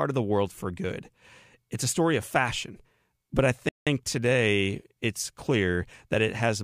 of the world for good. It's a story of fashion. But I think today it's clear that it has